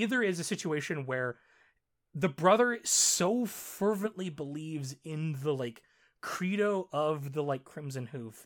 either is a situation where the brother so fervently believes in the like credo of the like crimson hoof